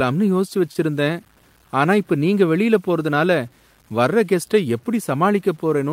யோசிச்சு வச்சிருந்தேன். ஆனா இப்ப நீங்க வெளியில போறதுனால வர்ற கெஸ்ட எப்படி சமாளிக்கப் போறேனோன்னு